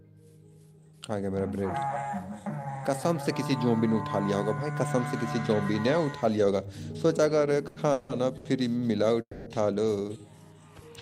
खा गया मेरा ब्रेड कसम से किसी जोबी ने उठा लिया होगा भाई कसम से किसी जोबी ने उठा लिया होगा सोचा कर खाना फ्री में मिला उठा लो